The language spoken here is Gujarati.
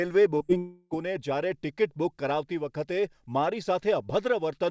રેલવે બુકિંગ કારકુને જ્યારે મારી ટિકિટ બુક કરાવતી વખતે મારી સાથે અભદ્ર વર્તન